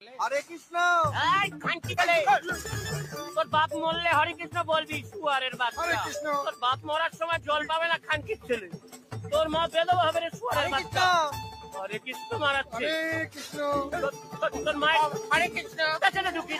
হরে কৃষ্ণ তোর বাপ মরলে হরে কৃষ্ণ বলবি শুয়ারের বাপ তোর বাপ মরার সময় জল পাবে না খানকির ছেলে তোর মা বেদব হবে রে শুয়ারের বাচ্চা হরে কৃষ্ণ মারাচ্ছে তোর মায়ের হরে কৃষ্ণ ঢুকিয়ে